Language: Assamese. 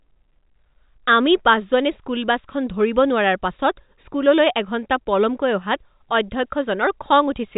আমি পাঁচজনে স্কুল বাছখন ধৰিব নোৱাৰাৰ পাছত স্কুললৈ এঘণ্টা পলমকৈ অহাত অধ্যক্ষজনৰ খং উঠিছিল